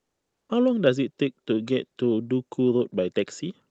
how long does it take to get to Duku Road by taxi